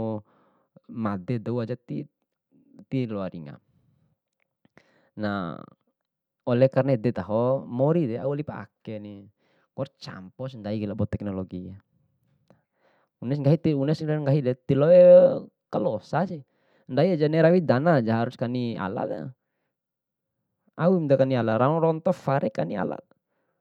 made dou aja ti- ti loa ringaku. Na ole karena ede taho morire au walip akeni waru camposi ndaike labo tehnologi, bunesi nggahiti bunesi loam nggahide tiloa kalosasi, ndai aja ne'e rawi dana ja harus kani alat. Aum dakani ala, rau ronto fare kani alat,